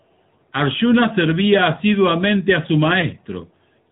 Aryuna servía asiduamente a su maestro, quien